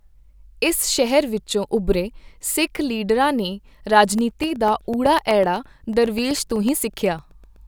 ਇਸ ਸ਼ਹਿਰ ਵਿੱਚੋਂ ਉਭਰੇ ਸਿੱਖ ਲੀਡਰਾਂ ਨੇ ਰਾਜਨੀਤੀ ਦਾ ਊੜਾ, ਐੜਾ ਦਰਵੇਸ਼ ਤੋਂ ਹੀ ਸਿੱਖਿਆ।